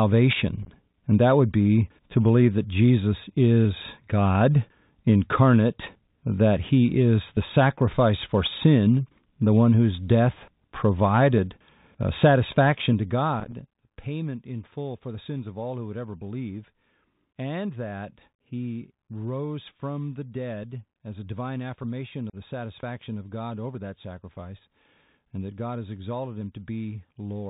salvation, and that would be to believe that Jesus is God incarnate, that he is the sacrifice for sin, the one whose death provided uh, satisfaction to God, payment in full for the sins of all who would ever believe, and that he rose from the dead as a divine affirmation of the satisfaction of God over that sacrifice, and that God has exalted him to be Lord.